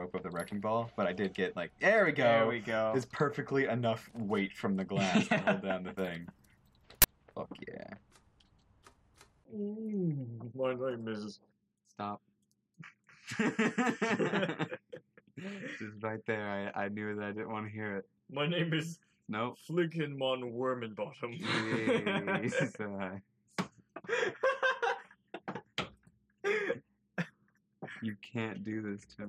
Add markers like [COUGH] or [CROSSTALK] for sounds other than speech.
rope of the wrecking ball. But I did get like there we go. There we go. There's perfectly enough weight from the glass yeah. to hold [LAUGHS] down the thing. Fuck yeah. My name [LAUGHS] is. Stop. just right there. I, I knew that I didn't want to hear it. My name is Nope. Mon Wormenbottom. Jesus. [LAUGHS] You can't do this to